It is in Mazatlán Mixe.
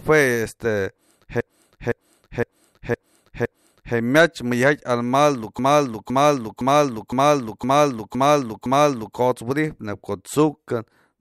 jue este je myach madyëjaty almal du ko'ots widyjpë neyb ko'o t'su'ukë,